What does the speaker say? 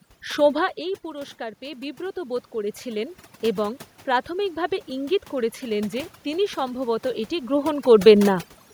শোঁভা এই পুরস্কার পেয়ে বিব্রতবোধ করেছিলেন এবং প্রাথমিকভাবে ইঙ্গিত করেছিলেন যে তিনি সম্ভবত এটি গ্রহণ করবেন না।